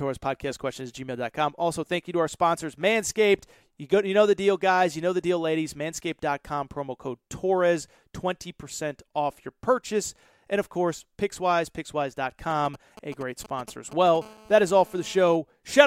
Torres, podcast questions, gmail.com. Also, thank you to our sponsors, Manscaped. You go, you know the deal, guys. You know the deal, ladies. Manscaped.com, promo code Torres, 20% off your purchase. And of course, Pickswise, Pickswise.com, a great sponsor as well. That is all for the show. Shout